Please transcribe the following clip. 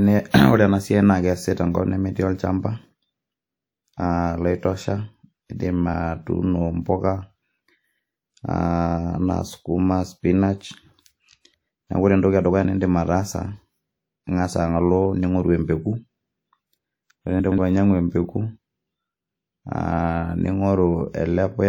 ena naa esiai baasi tenkop nemetii olchamba loitosha. Indim atuuno imbuka anaa sukuma, spinach. Naa ore entoki e dukuya niindim ataasa , ing'as alo ningoru empeko, ore pee indip ainyang'u embeko ,ningoru ele puya,